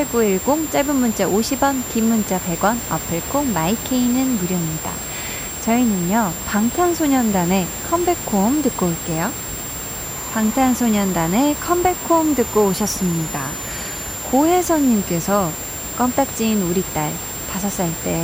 샵8910, 짧은 문자 50원, 긴 문자 100원, 어플콩, 마이케이는 무료입니다. 저희는요, 방탄소년단의 컴백홈 듣고 올게요. 방탄소년단의 컴백홈 듣고 오셨습니다. 고혜선님께서 껌딱지인 우리 딸, 다섯 살 때